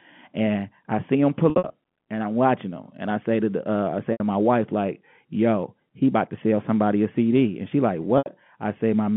And I see him pull up, and I'm watching him, and I say to the, uh, I say to my wife like, "Yo." He about to sell somebody a CD, and she like, "What?" I say, "My